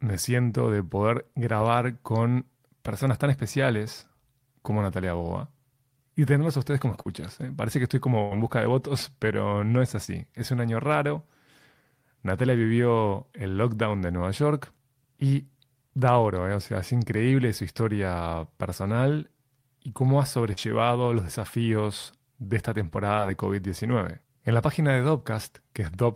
me siento de poder grabar con personas tan especiales como Natalia Boba y tenerlos a ustedes como escuchas. ¿eh? Parece que estoy como en busca de votos, pero no es así. Es un año raro. Natalia vivió el lockdown de Nueva York y da oro, ¿eh? o sea, es increíble su historia personal y cómo ha sobrellevado los desafíos de esta temporada de COVID-19. En la página de Dopcast, que es